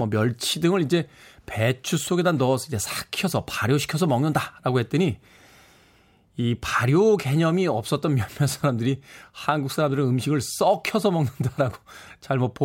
뭐 멸치 등을 이제 배추 속에다 넣어서 이제 삭혀서 발효시켜서 먹는다라고 했더니 이 발효 개념이 없었던 몇몇 사람들이 한국 사람들은 음식을 썩혀서 먹는다라고 잘못